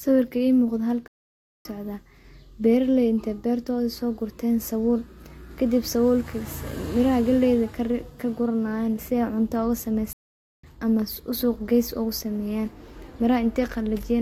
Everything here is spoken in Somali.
Halkan kasocda beraley inte sogosten sabul kadib sabulki miraha galeyda kaguranayan sii ey cunta ugasubsadan ama uu suq gestan miraha intey qalijiyan